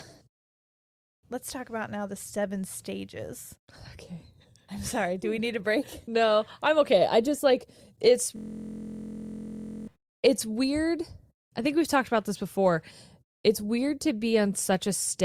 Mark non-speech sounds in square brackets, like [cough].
let's talk about now the seven stages. Okay. [laughs] I'm sorry. Do we need a break? [laughs] no, I'm okay. I just like it's it's weird. I think we've talked about this before. It's weird to be on such a steady